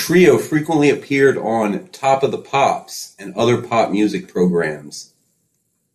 trio frequently appeared on "Top of the Pops" and other pop music programmes.